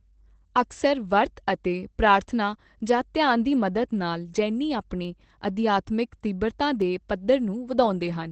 ਅਕਸਰ ਵਰਤ ਅਤੇ ਪ੍ਰਾਰਥਨਾ ਜਾਂ ਧਿਆਨ ਦੀ ਮਦਦ ਨਾਲ ਜੈਨੀ ਆਪਣੇ ਅਧਿਆਤਮਿਕ ਤੀਬਰਤਾ ਦੇ ਪੱਧਰ ਨੂੰ ਵਧਾਉਂਦੇ ਹਨ।